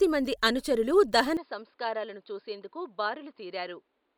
మంది అనుచరులు దహన సంస్కారాలను చూసేందుకు బారులు తీరారు.